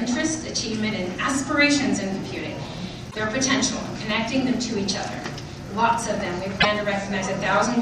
interest, achievement, and aspirations in computing, their potential, connecting them to each other. Lots of them. We plan to recognize 1,000